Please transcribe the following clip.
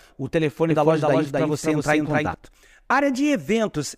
o telefone da loja da Info para você entrar em contato. Área de eventos,